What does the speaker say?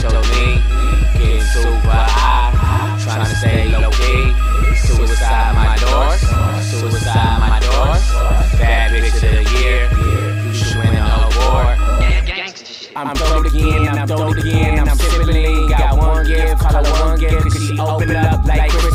chose me. Getting super high, trying to stay low key. Suicide my doors, suicide my doors. Bad bitch of the year, you gangster shit. I'm throwed again, I'm throwed again, I'm sipping Got one gift, call her one gift, cause she opened up like Christmas